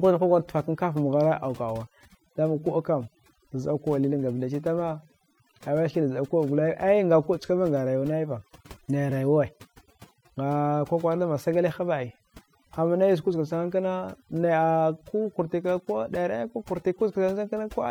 dukna kwakwara tfakam kafam ghara auka awa dama kuɗakam zɗa duɗliling gabakɗai chitama ai waiskida zɗa kuɗ gole ai nga kuɗchkava nga rayuwa naiva naya rayuwa we nga kwakwara daman segegh hava ai amma naiz kuɗchka sana kna. naia ko ɗare kokwartik kuɗchka sana kna ko